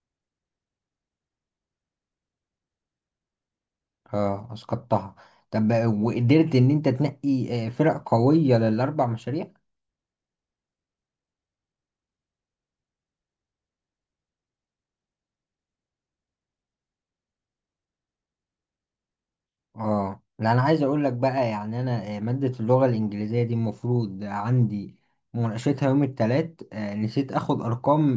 اه اسقطتها طب وقدرت ان انت تنقي آه، فرق قوية للاربع مشاريع اه لا انا عايز اقول لك بقى يعني انا آه، مادة اللغة الانجليزية دي المفروض عندي مناقشتها يوم التلات آه، نسيت اخد ارقام